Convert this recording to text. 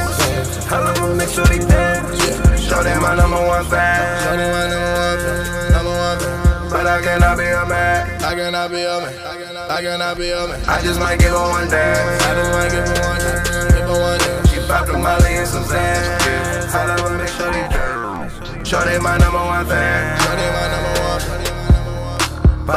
I love them, make sure they dance. Shorty, my number one fan. Shorty, my number one fan. Number one fan. But I cannot be a man. I cannot be a man. I cannot be a man. I just might give her one dance give me one, give me one. She popped a molly and some Xans. Yeah. I love her, make sure they down. Sure they my number one fan. Sure they my number one. But